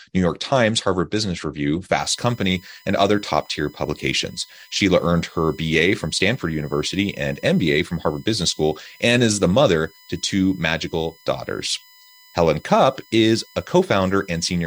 New York Times, Harvard Business Review, Fast Company, and other top tier publications. Sheela earned her BA from Stanford University and MBA from Harvard Business School and is the mother to two magical daughters. Helen Kupp is a co founder and senior